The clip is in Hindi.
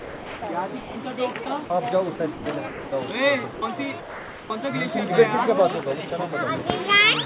आप जाओ उस साइड जाओ कौन सी कौन सा विलेज है